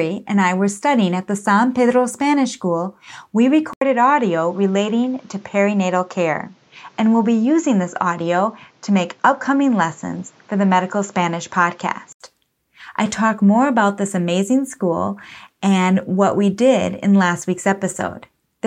and I were studying at the San Pedro Spanish School, we recorded audio relating to perinatal care. And we'll be using this audio to make upcoming lessons for the Medical Spanish podcast. I talk more about this amazing school and what we did in last week's episode.